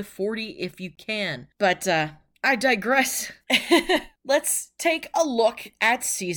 40 if you can. But uh, I digress. Let's take a look at season